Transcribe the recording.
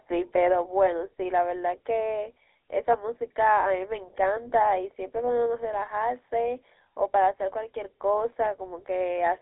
así, pero bueno, sí, la verdad que esa música a mí me encanta y siempre cuando uno relajarse o para hacer cualquier cosa, como que